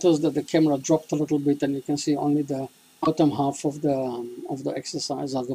notice that the camera dropped a little bit and you can see only the bottom half of the um, of the exercise of the